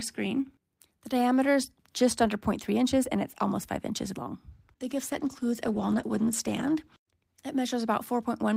green. The diameter is just under 0.3 inches and it's almost 5 inches long. The gift set includes a walnut wooden stand. It measures about 4.1